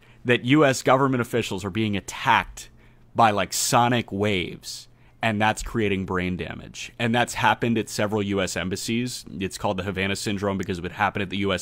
that U.S. government officials are being attacked by like sonic waves, and that's creating brain damage. And that's happened at several U.S. embassies. It's called the Havana syndrome because it would happen at the U.S.